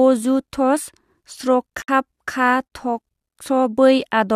बजुथज स्रखाबखाथखसबै आदं